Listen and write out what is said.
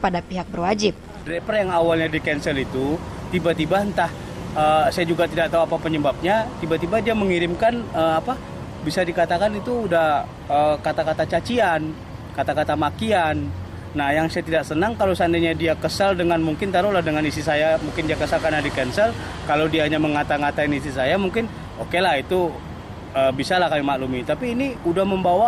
kepada pihak berwajib. Driver yang awalnya di cancel itu tiba-tiba entah uh, saya juga tidak tahu apa penyebabnya tiba-tiba dia mengirimkan uh, apa bisa dikatakan itu udah uh, kata-kata cacian kata-kata makian nah yang saya tidak senang kalau seandainya dia kesal dengan mungkin taruhlah dengan isi saya mungkin dia kesal karena di cancel kalau dia hanya mengata-ngatain isi saya mungkin oke okay lah itu uh, bisa lah kami maklumi tapi ini udah membawa